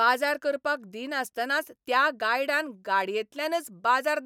बाजार करपाक दिनासतनाच त्या गायडान गाडयेंतल्यानच बाजार